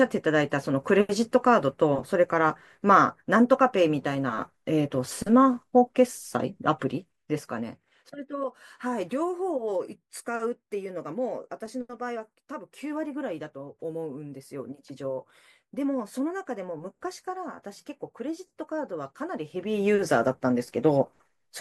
ゃっていただいた、そのクレジットカードと、それから、まあ、なんとかペイみたいな、えっと、スマホ決済アプリですかね。それと、はい、両方を使うっていうのが、もう、私の場合は多分9割ぐらいだと思うんですよ、日常。でも、その中でも、昔から私結構クレジットカードはかなりヘビーユーザーだったんですけど、そ